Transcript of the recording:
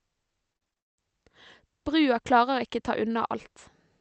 Brua klarer ikke ta unna alt.